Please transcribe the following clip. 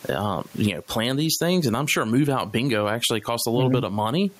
uh, you know plan these things and i'm sure move out bingo actually costs a little mm-hmm. bit of money